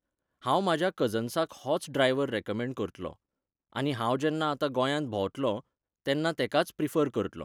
हांव म्हाज्या कजन्साक होच ड्रायवर रॅकमेंड करतलों. आनी हांव जेन्ना आतां गोंयांत भोंवतलों, तेन्ना तेकाच प्रिफर करतलों.